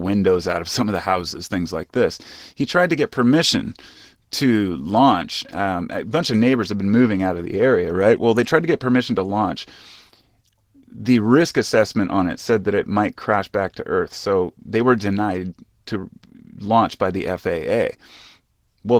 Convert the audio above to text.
windows out of some of the houses, things like this. He tried to get permission to launch, um, a bunch of neighbors have been moving out of the area, right? Well, they tried to get permission to launch. The risk assessment on it said that it might crash back to Earth, so they were denied to launch by the FAA. Well,